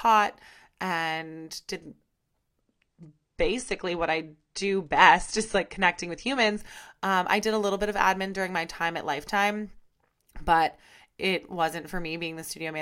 taught and did basically what I do best, just like connecting with humans. Um, I did a little bit of admin during my time at Lifetime, but it wasn't for me being the studio